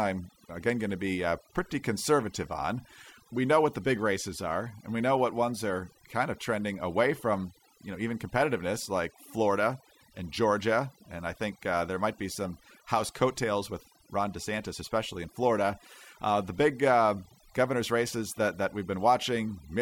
I'm, again, going to be uh, pretty conservative on. We know what the big races are, and we know what ones are kind of trending away from, you know, even competitiveness, like Florida and Georgia. And I think uh, there might be some house coattails with Ron DeSantis, especially in Florida. Uh, the big uh, governor's races that, that we've been watching